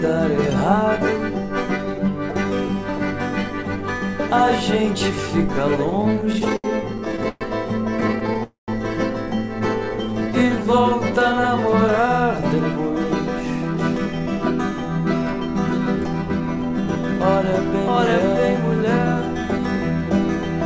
dar errado A gente fica longe E volta a namorar depois Olha bem, olha bem mulher